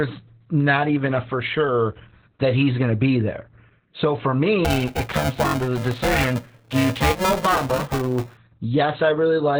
not even a for sure that he's going to be there. So for me, it comes down to the decision do you take Mobamba, who, yes, I really like?